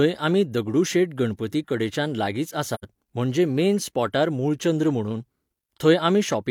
थंय आमी दगडु शेट गणपती कडेच्यान लागींच आसात, म्हणजे मेन स्पॉटार मुळचंद्र म्हणून. थंय आमी शॉपिंग